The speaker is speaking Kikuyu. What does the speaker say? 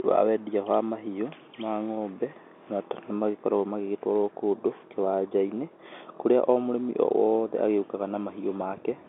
wendia wa mahiũ ma ng’ombe nĩ makoragwo magĩtwarwo kũndũ kĩwanja-inĩ, kũrĩa o mũrĩmi o wothe agĩũkaga na mahiũ make.